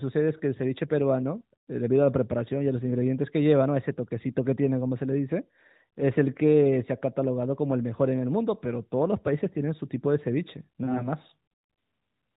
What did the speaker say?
sucede es que el ceviche peruano, eh, debido a la preparación y a los ingredientes que lleva, ¿no? Ese toquecito que tiene, como se le dice, es el que se ha catalogado como el mejor en el mundo, pero todos los países tienen su tipo de ceviche, nada más.